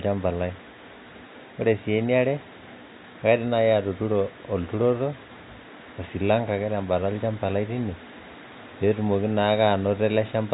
olchamba lai, ore sii eneare kaidim nai atuturo orturrot osilanka ake te mbata elchamba lai teine peetumoki naake anoto ale shamba